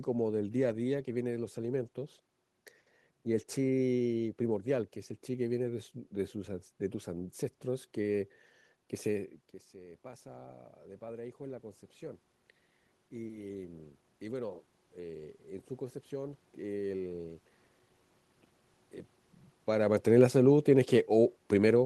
como del día a día que viene de los alimentos y el chi primordial, que es el chi que viene de, su- de sus, ans- de tus ancestros, que, que se, que se pasa de padre a hijo en la concepción. Y, y bueno, eh, en su concepción, el- eh, para mantener la salud tienes que, o primero,